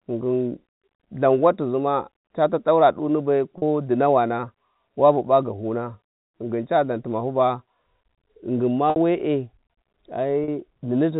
ghingin lhanwakizi ma a tattaura duuni be ko dinawana wabu p'a gahuna ghingin Ca than tuma puba, ghingin ma we`e ai Chilitina